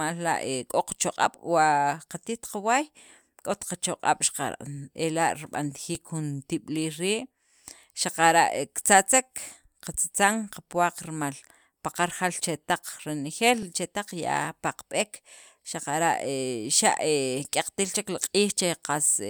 rimal la' k'o qachoq'ab', wa qatijt qawaay k'ot qachoq'ab' xaqara' ela' rib'antajiik jun tib'iliil rii', xaqara' kitzatzek, qatzatzan qapuwaq rimal paqal rajaal li chetaq, renejeel li chetaq ya paqb'ek xaqara' he xa' he k'yatil chek li q'iij che qashe